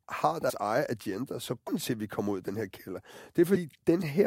har deres eget agenda. Så grunden til, at vi kommer ud af den her kælder, det er fordi, den her